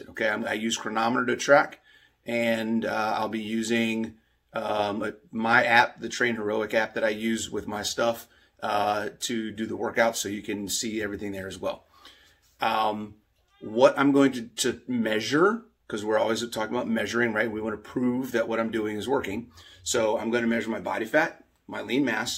it. Okay. I'm, i use Cronometer to track, and uh, I'll be using um, my app, the Train Heroic app that I use with my stuff uh, to do the workouts, so you can see everything there as well. Um, what I'm going to, to measure, because we're always talking about measuring, right? We want to prove that what I'm doing is working. So I'm going to measure my body fat, my lean mass,